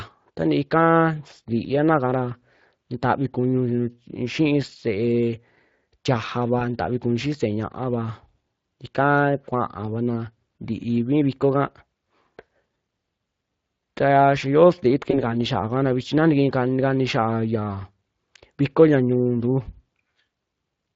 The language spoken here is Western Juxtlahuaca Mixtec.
tantii kaa sintianaka ra ntaatavi kuñu xii se'e tiajava, ntavi kuñu xii se'e ñaava ikaa kuaavana tintii mi viko ka, ta yaa yoo sintii tukui ntakani xiaa kara, vichi naa ntakii ntakani xiaa viko yaa ñu'untu